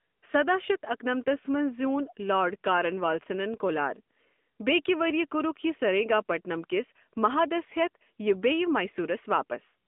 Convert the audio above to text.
سداہ شتھ اکنمتس منٛز زیوٗن لارڈ کارن والیسن کولار، بیٚیکہ ؤریہ کوٚرُکھ یہِ سریٖنٛگاپٹم کس محادس یتھ یہ بیٚیہ میسورس واپس۔